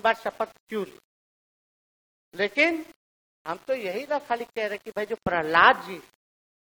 बार शपथ क्यों लिए लेकिन हम तो यही ना खाली कह रहे कि भाई जो प्रहलाद जी